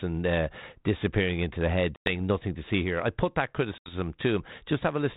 uh, disappearing into the head, saying nothing to see here. I put that criticism to him. Just have a listen